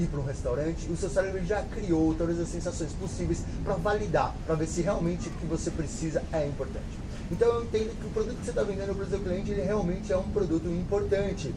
ir para um restaurante, o seu cérebro já criou todas as sensações possíveis para validar, para ver se realmente o que você precisa é importante. Então eu entendo que o produto que você está vendendo para o seu cliente ele realmente é um produto importante.